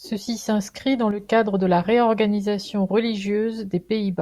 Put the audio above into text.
Ceci s'inscrit dans le cadre de la réorganisation religieuse des Pays-Bas.